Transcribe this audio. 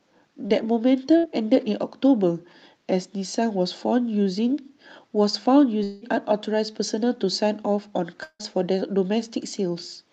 that momentum ended in October as Nissan was found using unauthorised personnel to sign off on cars for domestic sales